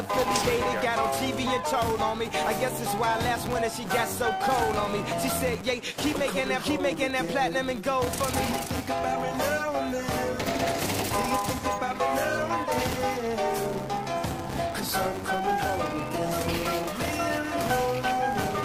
affiliated, got on TV and told on me. I guess it's why last winter she got so cold on me. She said, yeah, keep making that, keep making that platinum and gold for me. think about now, man? Do you think about